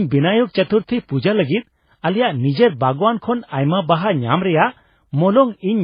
ᱵᱤᱱᱟᱭᱚᱠ ᱪᱚᱛᱩᱨᱛᱷᱤ ᱯᱩᱡᱟᱹ ᱞᱟᱹᱜᱤᱫ ᱟᱞᱮᱭᱟᱜ ᱱᱤᱡᱮᱨ ᱵᱟᱜᱣᱟᱱ ᱠᱷᱚᱱ ᱟᱭᱢᱟ ᱵᱟᱦᱟ ᱧᱟᱢ ᱨᱮᱭᱟᱜ ᱢᱚᱞᱚᱝ ᱤᱧ